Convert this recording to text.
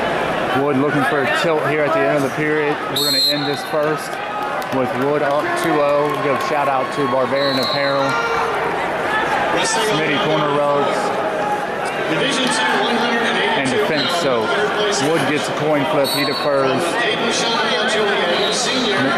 Wood looking for a tilt here at the end of the period. We're going to end this first with Wood up 2-0. Give shout out to Barbarian Apparel. Smitty corner roads, and defense. So Wood gets a coin flip. He defers.